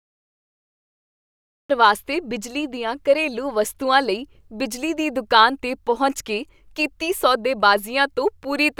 ਘਰ ਵਾਸਤੇ ਬਿਜਲੀ ਦੀਆਂ ਘਰੇਲੂ ਵਸਤੂਆਂ ਲਈ ਬਿਜਲੀ ਦੀ ਦੁਕਾਨ 'ਤੇ ਪਹੁੰਚ ਕੇ ਕੀਤੀ ਸੌ ਦੇਬਾਜ਼ੀ ਤੋਂ ਪੂਰੀ